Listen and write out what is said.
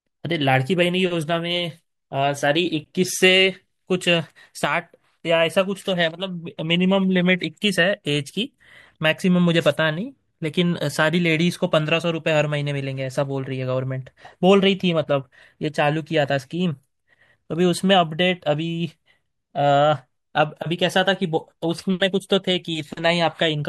अरे लाड़की बहन योजना में आ, सारी इक्कीस से कुछ साठ या ऐसा कुछ तो है मतलब मिनिमम लिमिट इक्कीस है एज की मैक्सिमम मुझे पता नहीं लेकिन सारी लेडीज को पंद्रह सौ रुपये हर महीने मिलेंगे ऐसा बोल रही है गवर्नमेंट बोल रही थी मतलब ये चालू किया था स्कीम अभी उसमें अपडेट अभी आ, अब अभी कैसा था कि बो- उसमें कुछ तो थे कि इतना ही आपका इनकम